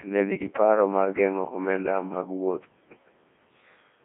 ne nigi paro mar geng�o omenda mag Wuod